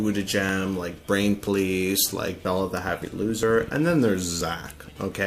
Buddahgem, like Brain Police, like Bella the Happy Loser, and then there's Zack, okay?